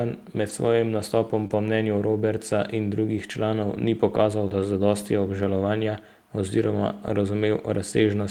med svojim nastopom po mnenju Robertsa in drugih članov ni pokazal zadosti obžalovanja oziroma razumel razsežnosti